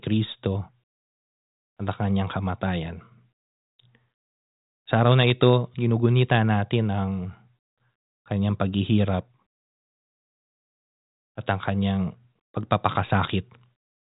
Kristo at kanyang kamatayan sa araw na ito, ginugunita natin ang kanyang paghihirap at ang kanyang pagpapakasakit.